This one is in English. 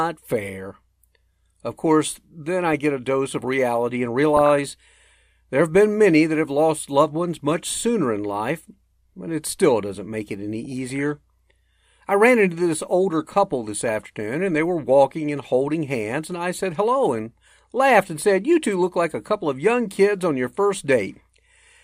fair. Of course, then I get a dose of reality and realize there have been many that have lost loved ones much sooner in life, but it still doesn't make it any easier. I ran into this older couple this afternoon, and they were walking and holding hands, and I said hello, and laughed and said, You two look like a couple of young kids on your first date.